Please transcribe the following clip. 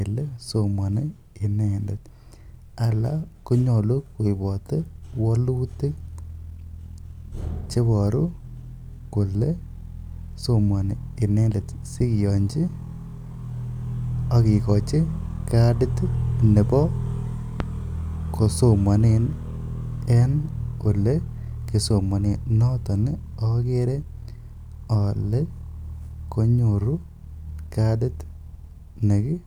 kole somon inendet ala konyolu koibote walutik cheiboru kole somoni inendet sikiyonji ak kigochi kadit nebo kosomanenen en ole kisomanen. Noton ogere ale konyoru kadit.